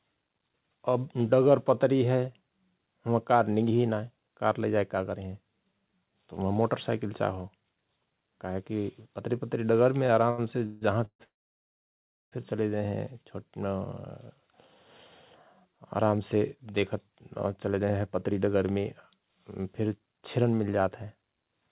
अव डगर पतरी हय हुआं कार निगिनाए कार लैजाएक का करेहयं । तओ हुआं मोटर साईकिल चाहो । काहेकि पतरी पतरी डगरमे आरामसे जहाँ फिर चले जएहयं छुट आरामसे देखत अ चले जएहयं पतरि डगरमे फिर छिरन मिलजात हय ।